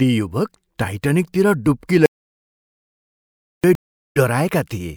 ती युवक टाइटानिकतिर डुब्की निकै डराएका थिए।